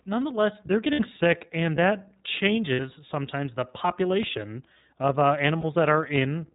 nonetheless, they're getting sick, and that changes sometimes the population of uh, animals that are in